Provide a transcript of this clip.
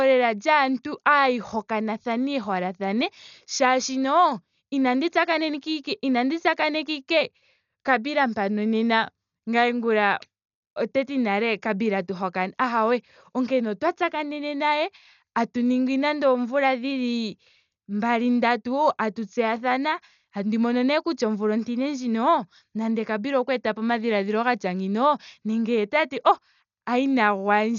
lela lyaantu aayihokanathani ye holathane molwaashoka inandi tsakaneke inandi tsakaneka ike kabila mpano nena ngame ngula oteti nale kabila tu hokane. Ahawe. Onkene otwa tsakanene naye. tatu ningi nenge oomvula dhili mbali ndatu wo tatu tseyathana. tandi mono nee kutya omvula ontine ndjino nande kabila okwa etapo omadhiladhilo geni ngino. nenge otati oh! Aina gwandje.